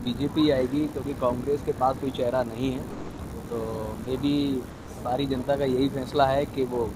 BJP आएगी क्योंकि कांग्रेस के पास कोई चेहरा नहीं है तो मे बी सारी जनता का यही फैसला है कि वो